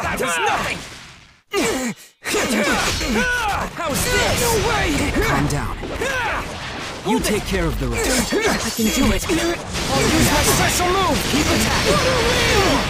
That was nothing! How's this? No way! Calm down. You take care of the rest. I can do it. I'll use my special move! Keep attacking! Water Wheel!